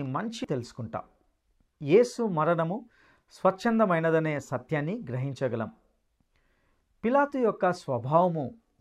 మంచి తెలుసుకుంటాం యేసు మరణము స్వచ్ఛందమైనదనే సత్యాన్ని గ్రహించగలం పిలాతు యొక్క స్వభావము